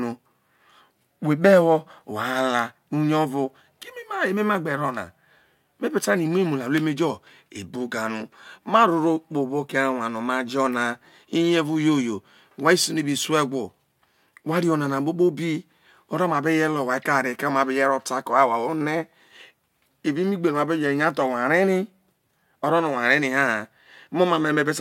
no we kpe ewo wahala uye ovo keme ma gbe ro na me be ta no imuemu na lu eme jo ibu ga no maro kpo obọ oke awa no ma jo na ini evo yoyo whai isu ne be su egwo wa ri onana kpokpobi oro no ma be reye ro lo wai eka ha reko eme ma be reye rọ ta ke owhai roho one eva eme igbe nọ wa be je nya tho wa re ri orono ware ri ha ha mo ma me me be ta